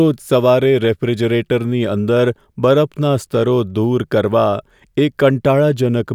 સવારે રેફ્રિજરેટરની અંદર બરફના સ્તરો દૂર કરવા એ કંટાળાજનક